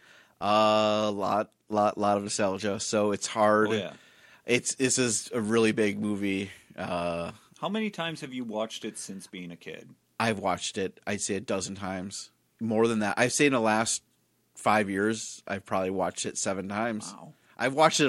a uh, lot, lot, lot of nostalgia. So it's hard. Oh, yeah. It's this is a really big movie. Uh, how many times have you watched it since being a kid? I've watched it. I'd say a dozen times, more than that. I'd say in the last five years, I've probably watched it seven times. Wow. I've watched it